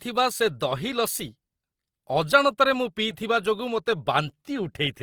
ସେ ଦହି ଲସି ଅଜାଣତରେ ମୁଁ ପିଇଥିବା ଯୋଗୁଁ ମୋତେ ବାନ୍ତି ଉଠେଇଥିଲା।